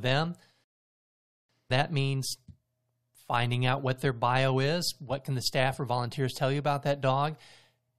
them. That means finding out what their bio is, what can the staff or volunteers tell you about that dog,